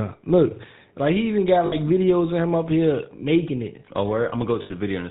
Look, like he even got like videos of him up here making it. Oh, where I'm gonna go to the video in a